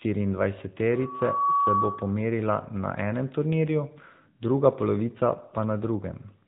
štiriindvajseterice se bo pomerila na enem turnirju, druga polovica pa na drugem.